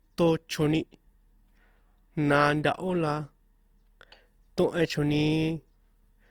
tꞌitochoni na natohó la tóhechoni